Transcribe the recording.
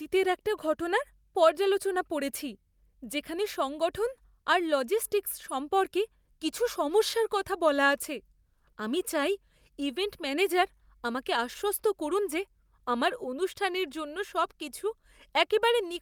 অতীতের একটা ঘটনার পর্যালোচনা পড়েছি যেখানে সংগঠন আর লজিস্টিকস সম্পর্কে কিছু সমস্যার কথা বলা আছে। আমি চাই ইভেন্ট ম্যানেজার আমাকে আশ্বস্ত করুন যে আমার অনুষ্ঠানের জন্য সবকিছু একেবারে